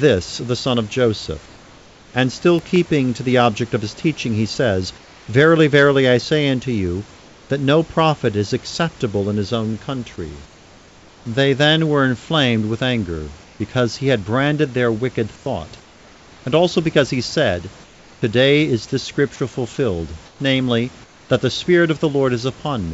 this the son of Joseph? And still keeping to the object of his teaching, he says, Verily, verily, I say unto you, that no prophet is acceptable in his own country. They then were inflamed with anger, because he had branded their wicked thought, and also because he said, Today is this scripture fulfilled, namely, that the Spirit of the Lord is upon